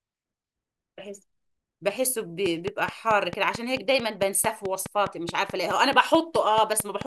بحس بحسه بي- بيبقى حار كده عشان هيك دايما بنساه في وصفاتي مش عارفه ليه هو انا بحطه اه بس ما